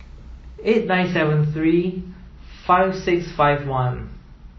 eight nine seven three five six five one